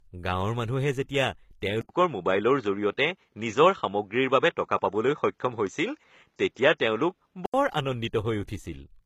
গাঁৱৰ মানুহে যেতিয়া তেওঁলোকৰ মোবাইলৰ জৰিয়তে নিজৰ সামগ্ৰীৰ বাবে টকা পাবলৈ সক্ষম হৈছিল তেতিয়া তেওঁলোক বৰ আনন্দিত হৈ উঠিছিল।